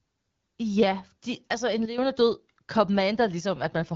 Ja, de, altså en levende død commander ligesom, at man